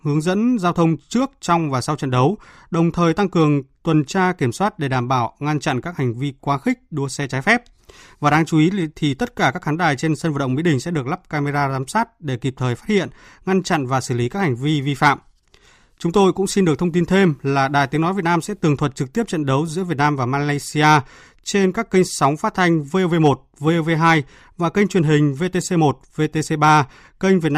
hướng dẫn giao thông trước, trong và sau trận đấu, đồng thời tăng cường tuần tra kiểm soát để đảm bảo ngăn chặn các hành vi quá khích đua xe trái phép. Và đáng chú ý thì tất cả các khán đài trên sân vận động Mỹ Đình sẽ được lắp camera giám sát để kịp thời phát hiện, ngăn chặn và xử lý các hành vi vi phạm. Chúng tôi cũng xin được thông tin thêm là Đài Tiếng Nói Việt Nam sẽ tường thuật trực tiếp trận đấu giữa Việt Nam và Malaysia trên các kênh sóng phát thanh VOV1, VOV2 và kênh truyền hình VTC1, VTC3, kênh Việt